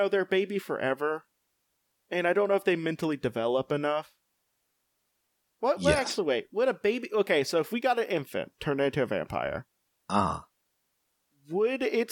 know they're baby forever, and I don't know if they mentally develop enough. What? Yeah. Wait, actually, wait. Would a baby? Okay, so if we got an infant turned into a vampire, ah, uh. would it